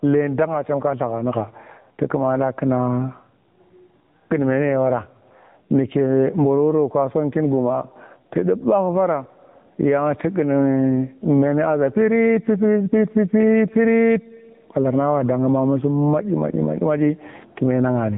leedag chem ka lagha ugha tu kua qu me ye wara u bororo gwa soki guma tu di bak fara yan tu a un men aza pipit pipiritik pirit balar nang wa da nga musi madyi madyi madyi kume nanga ni